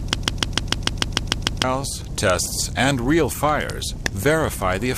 trials, tests, and real fires verify the